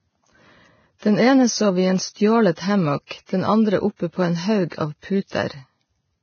Den ene sov i en stjålet hammock, den andre oppe på en haug av puter.